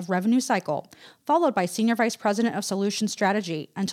Revenue Cycle, followed by Senior Vice President of Solution Strategy until